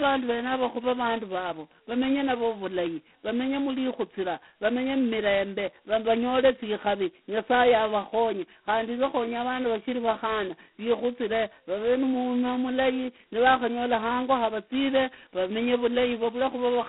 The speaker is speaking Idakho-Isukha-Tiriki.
Venavo, huraa vandu varo, ramenye navo bulai, vamenye murinuzira, vamenye mmirembe, vanyore zikavi, nyasaye arakonye. Khandi inze khonya vana vakhana vikuziree vavee nemumaa mulai nirakarere nivahanyora hangonirakaziree, vamenye vulai vavee kura